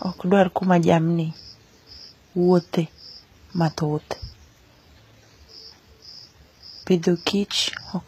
ok dwar kuma jamni wuothe mathoth, pitho kich